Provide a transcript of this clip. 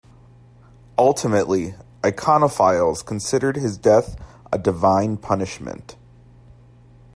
Ultimately, iconophiles considered his death a divine punishment.